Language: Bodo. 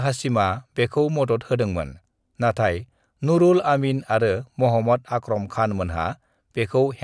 हाशिमा बेखौ मदद होदोंमोन, नाथाय नूरुल आमीन आरो महम्मद आक्राम खान मोनहा बेखौ